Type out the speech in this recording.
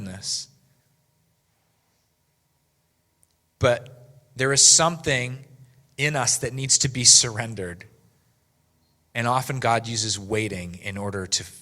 this. But there is something in us that needs to be surrendered. And often God uses waiting in order to